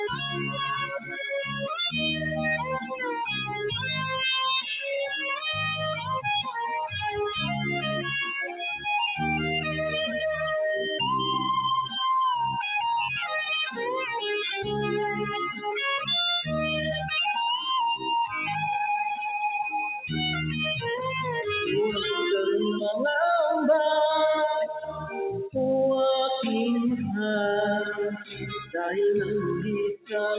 Dahil nanggisag